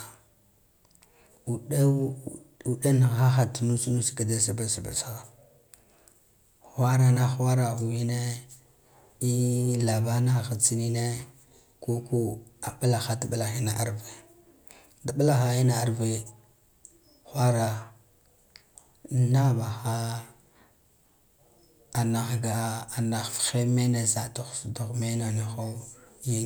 uɗaw uɗa nahaha ta nusnus ka da sbasba tsha hwaranah hwarahuwine iyi lava naha tsnine koko a ɓlahad ɓlahine arve da ɓlahahine arve hwara nah bahha a nahga nahhe mena sata huts duhwa mena niho i